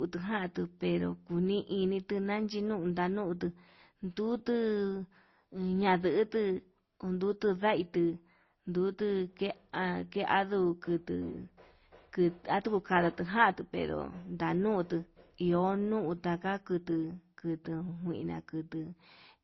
ján, tu pero kuni ini tuna'a nachi nuu nanun nduu dnutu ñandutu undutu ndaitu, ndutu ke kadutu ndutu atuu kadatu ján tuu pero ndanutu iho nuu taka kutuu, kutu njuina kutu